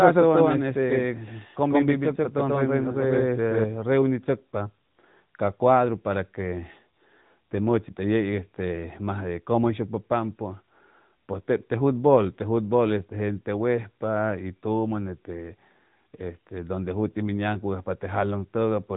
caso towag este ton comubitscupa ton reguijtscopa ca cuidad para que te muchti te jey te mas de comyshucbpampo pos teb te futbol te jutbol teb jente wejpa tuma gete este donde juti mid um jongugopa te jolong togay por